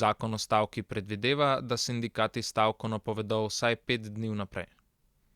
Zakon o stavki predvideva, da sindikati stavko napovedo vsaj pet dni vnaprej.